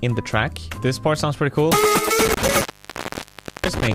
in the track. This part sounds pretty cool.